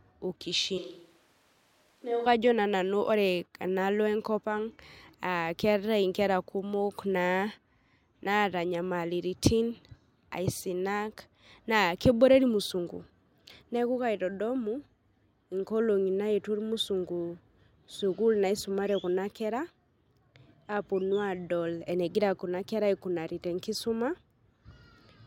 okishin. Neaku kajo naa nanu ore enalo enkopang' aah keatai inkera kumok naa naata inyamaliritin, aisinak naa kebore ilmusungu. Neaku kaitodomu inkolong'i naetuo ilmusungu sukul naisumare kuna kera apuonu adol enegira kuna aikunari tenkisuma